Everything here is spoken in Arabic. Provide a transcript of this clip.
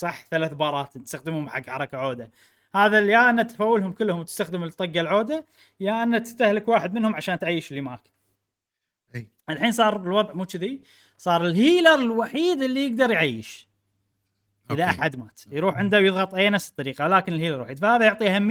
صح ثلاث بارات تستخدمهم حق حركه عوده هذا يا ان تفولهم كلهم وتستخدم الطقه العوده يا ان تستهلك واحد منهم عشان تعيش اللي معك اي الحين صار الوضع مو كذي صار الهيلر الوحيد اللي يقدر يعيش اذا أوكي. احد مات يروح عنده ويضغط اي نفس الطريقه لكن الهيلر وحيد فهذا يعطي